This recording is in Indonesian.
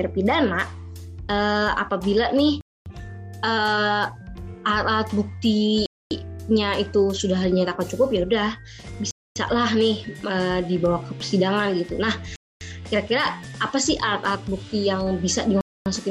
Pidana, uh, apabila nih uh, alat buktinya itu sudah dinyatakan cukup ya udah bisalah nih uh, dibawa ke persidangan gitu. Nah, kira-kira apa sih alat-alat bukti yang bisa dimasukin